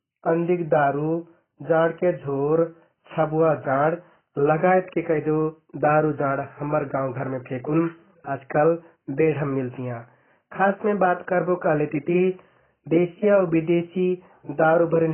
अन्दिक दारु, जाँडके झोर, छबुवा जाँड लगायतके कैहदेउ दारु, जाँड हम्मर गाउँघरमे फेकुन आजकाल बेढम मिलतियाँ । खासमे बात करबो कहलेतिति देशी आउ विदेशी दारु भरिन